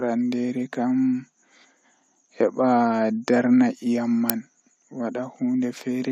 yara ndiya liita tati kala nde weeti fuu midon yara